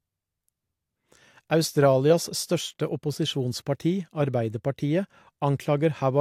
Australias største opposisjonsparti - Arbeiderpartiet - anklager Howard